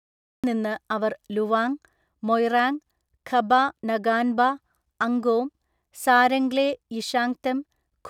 കാംഗ്ലയിൽ നിന്ന് അവർ ലുവാങ്, മൊയ്‌റാംഗ്, ഖബ നഗാൻബ, അംഗോം, സാരംഗ്ലെ യ്‌ഷാങ്‌തെം,